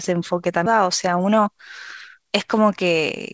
ese enfoque también, verdad, o sea, uno es como que,